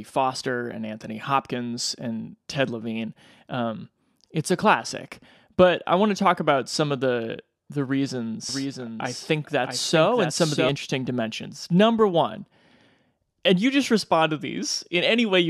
Foster and Anthony Hopkins and Ted Levine. Um, it's a classic, but I want to talk about some of the the reasons I think that's so and some of the interesting dimensions. Number one, and you just respond to these in any way you